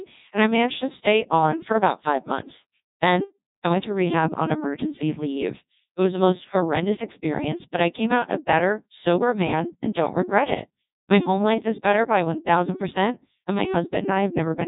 and I managed to stay on for about five months. Then I went to rehab on emergency leave. It was the most horrendous experience, but I came out a better, sober man and don't regret it. My home life is better by 1000%, and my husband and I have never been